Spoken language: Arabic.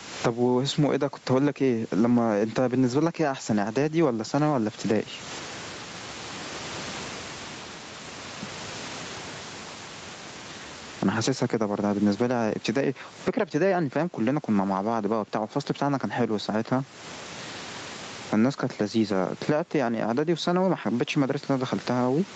طب واسمه ايه ده كنت هقول لك ايه لما انت بالنسبة لك ايه احسن اعدادي ولا ثانوي ولا ابتدائي انا حاسسها كده برضه أنا بالنسبه لي ابتدائي فكره ابتدائي يعني فاهم كلنا كنا مع بعض بقى وبتاع والفصل بتاعنا كان حلو ساعتها فالناس كانت لذيذه طلعت يعني اعدادي وثانوي ما حبيتش المدرسه اللي انا دخلتها قوي